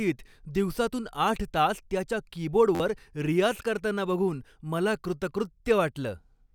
दिवसातून आठ तास त्याच्या कीबोर्डवर रियाज करताना बघून मला कृतकृत्य वाटलं.